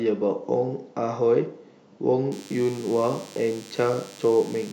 about Ong Ah Hoi Wong Yoon Wah and Chew Chor Meng